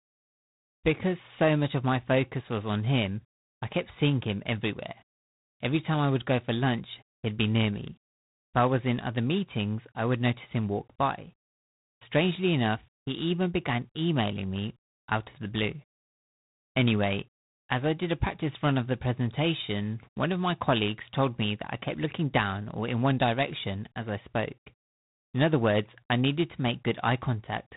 Because so much of my focus was on him, I kept seeing him everywhere. Every time I would go for lunch, he'd be near me. If I was in other meetings, I would notice him walk by. Strangely enough, he even began emailing me out of the blue. Anyway, as I did a practice run of the presentation, one of my colleagues told me that I kept looking down or in one direction as I spoke. In other words, I needed to make good eye contact